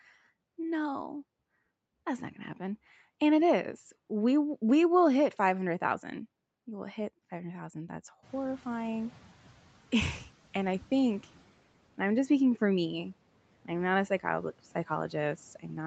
no, that's not going to happen. And it is. We we will hit 500,000. You will hit 500,000. That's horrifying. and I think, and I'm just speaking for me, and I'm not a psycholo- psychologist. I'm not